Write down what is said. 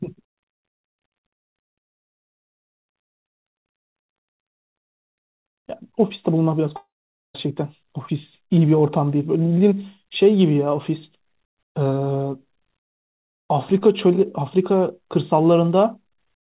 Ofiste bulunmak biraz gerçekten. Ofis iyi bir ortam değil. Böyle bildiğin şey gibi ya ofis. Ee, Afrika çölü, Afrika kırsallarında